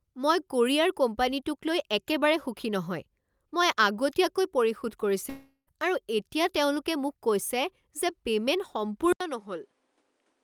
মই কোৰিয়াৰ কোম্পানীটোক লৈ একেবাৰে সুখী নহয়। মই আগতীয়াকৈ পৰিশোধ কৰিছিলোঁ আৰু এতিয়া তেওঁলোকে মোক কৈছে যে পে'মেন্ট সম্পূৰ্ণ নহ'ল!